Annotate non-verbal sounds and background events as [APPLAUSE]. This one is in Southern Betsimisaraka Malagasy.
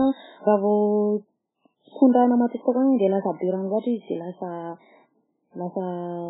raha vao [HESITATION] tondrahana matetika koà igny de lasa be ragno loatra izy de lasa lasa